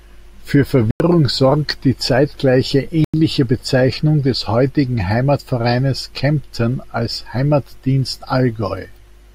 Für Verwirrung sorgt die zeitgleiche ähnliche Bezeichnung des heutigen Heimatvereines Kempten als "Heimatdienst Allgäu".